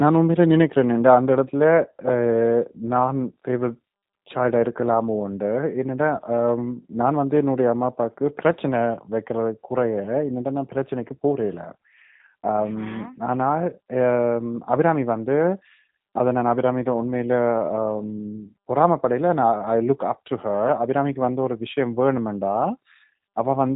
நான் உண்மையில நினைக்கிறேன் அந்த இடத்துல நான் ஃபேவரட் சைல்டா இருக்கலாமோ உண்டு. என்னென்னா நான் வந்து என்னுடைய அம்மா, அப்பாவுக்கு பிரச்சனை வைக்கிறது குறைய, என்னென்னா நான் பிரச்சனைக்கு போகிறேல ஆனால் அபிராமி வந்து அதை நான் அபிராமியில் உண்மையில் பொறாமப்படையில் நான் I look up to her. அபிராமிக்கு வந்து ஒரு விஷயம் வேணுமெண்டா, அவள் வந்து